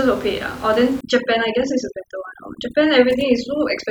all paid ah orh then Japan I guess is a better one lor Japan everything is so expensive